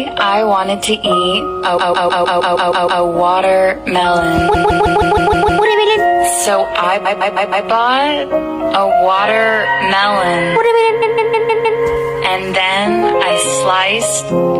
I wanted to eat a watermelon. Watermelon. So I bought a watermelon. Watermelon. And then I sliced the